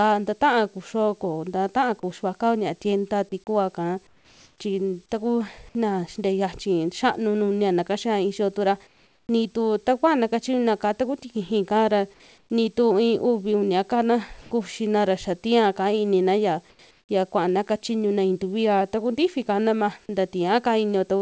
yakaa tata'a kuxio ko tata'a kuxi kuakuao ña'a tienda tikuaka chi takuna xinte xiachi, xianu nuniana'ka xiiya i'i xiyotu ra nii tu, takuana kachiñunaka taku tikiji'ka ra, nitu ni uvi unia'ka na kuxina ra xia tiaka inina ya, ya kuaana kachiñuna i'in tuvi ya'a taku ntifa'ka nta ma, ntatiyaka inio taku